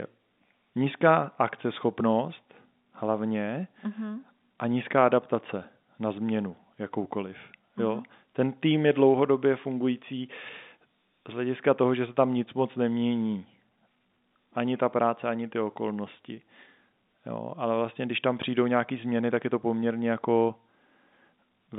nízká akceschopnost hlavně uh-huh. a nízká adaptace na změnu jakoukoliv. Jo? Uh-huh. Ten tým je dlouhodobě fungující z hlediska toho, že se tam nic moc nemění. Ani ta práce, ani ty okolnosti. Jo? Ale vlastně, když tam přijdou nějaké změny, tak je to poměrně jako